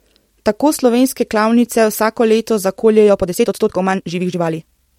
Tako slovenske klavnice vsako leto zakoljejo po deset odstotkov manj živih živali.